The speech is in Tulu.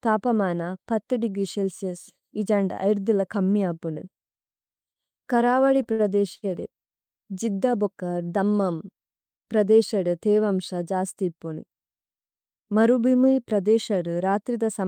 താപമാന പത്തി ഡിഗ്രിശല്സിയാസ് ഇജാംഡ ആയര്ദില്ല കമ്മിയാപ്പുനു। കരാവാളി പ്രദേശരു ജിദ്ദ ബൊക്ക ദമ്മമ് പ്രദേശരു ധേവംഷ ജാസ്തി ഇപ്പുനു। മരുബിമൈ പ്രദേശരു രാത്രിദ